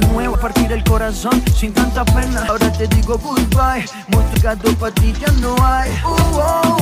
nuevas, repartir el corazón sin tanta pena. Ahora te digo goodbye, mucho obrigado para ti ya no hay. Uh, oh,